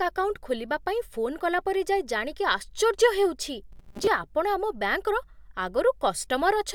account ଖୋଲିବା ପାଇଁ phone କଲା ପରେ ଯାଇ ଜାଣିକି ଆଶ୍ଚର୍ଯ୍ୟ ହେଉଛି ଯେ ଆପଣ ଆମ ବ୍ୟାଙ୍କ୍‌ର ଆଗରୁ କଷ୍ଟମର୍